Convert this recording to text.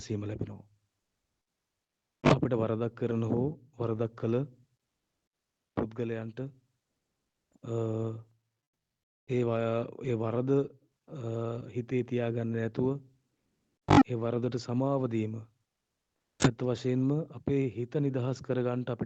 සැනසීම ලැබෙනවා. අපිට වරදක් කරන හෝ වරදක් කළ පුද්ගලයන්ට ඒවා ඒ වරද හිතේ තියා ගන්නේ නැතුව ඒ වරදට සමාව දීම ඇත්ත වශයෙන්ම අපේ හිත නිදහස් කරගන්ට අපිට